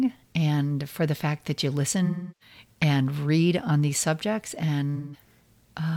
and for the fact that you listen and read on these subjects and